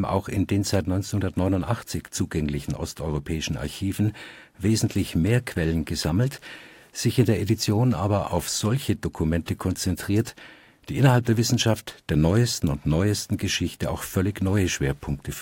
auch in den seit 1989 zugänglichen osteuropäischen Archiven wesentlich mehr Quellen gesammelt, sich in der Edition aber auf solche Dokumente konzentriert, die innerhalb der Wissenschaft der neuesten und neuesten Geschichte auch völlig neue Schwerpunkte für